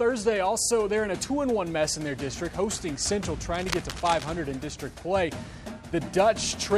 Thursday. Also, they're in a 2-1 in mess in their district, hosting Central, trying to get to 500 in district play. The Dutch, Trey